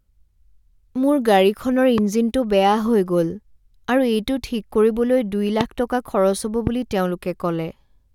মোৰ গাড়ীখনৰ ইঞ্জিনটো বেয়া হৈ গ'ল আৰু এইটো ঠিক কৰিবলৈ দুই লাখ টকা খৰচ হ'ব বুলি তেওঁলোকে ক'লে।